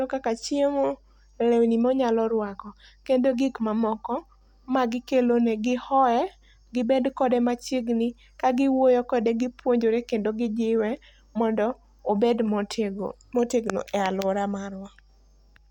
kaka chiemo, lewni monyalo rwako kendo gik mamoko magikelone gihoe gibed kode machiegni, kagiwuoyo kode gipuonjore kendo gijiwe mondo obed motego motegno e alwora marwa.